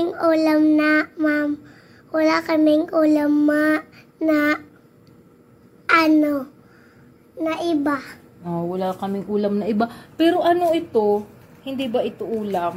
ulam na, ma'am. Wala kaming ulam ma, na, ano, na iba. Oh, wala kaming ulam na iba. Pero ano ito? Hindi ba ito ulam?